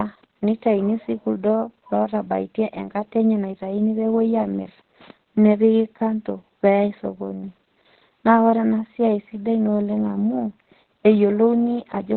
neitaini sii sininche kuldo otabaitie enkaitie enkata enye naitayuni pee epuoi aamir, nepiki kando pee eyai sokoni, naa ore ena siai naa sidai naa amu eyiolouni ajo